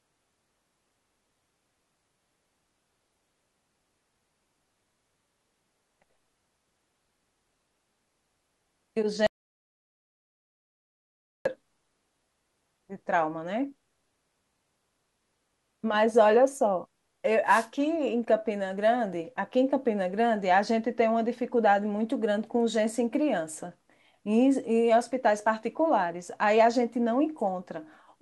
Urgência tra- de trauma, né? Mas olha só, eu- aqui em Campina Grande, aqui em Campina Grande, a gente tem uma dificuldade muito grande com urgência em criança, em, em hospitais particulares. Aí a gente não encontra.